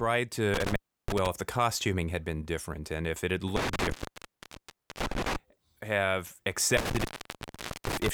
tried to if the costuming had been different and if it had looked have accepted